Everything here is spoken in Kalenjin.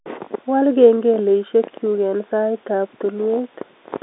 Waal kengeleshekchuk eng saitab tulwet